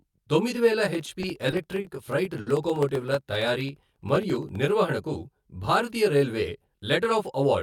తొమ్మిది వేల HP electric freight లోకోమోటివ్ల తయారీ మరియు నిర్వహణకు భారతీయ రైల్వే లెటర్ ఆఫ్ అవార్డ్